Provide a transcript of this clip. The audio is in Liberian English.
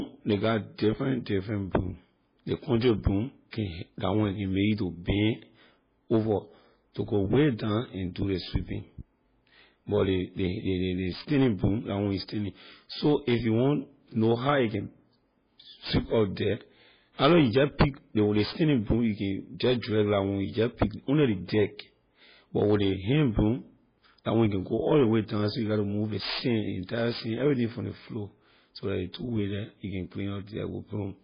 ley get different different broom ley country broom can la one make you to bend over to go way down and do ley sweeping like ley standing broom la one you standing so if you want know how a can sweep up dirt either you jeh pick with with ley standing broom you can jeh drag la one you jeh pick only ley dirt but with ley hand broom la one you can go all ley way down so you have to move ley sand ley entire sand everything from ley floor so la ley two way the you can clean up dirt with broom.